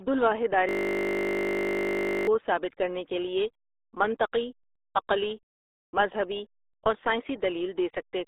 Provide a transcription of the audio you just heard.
عبدالواحد آریسر کو ثابت کرنے کے لٸے منطقی، عقلی، مذھبی اور ساٸنسی دلیل دے سکتے